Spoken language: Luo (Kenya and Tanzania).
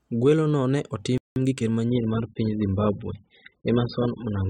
Gwelo go ne otim gi ker manyien mar piny Zimbabwe, Emmerson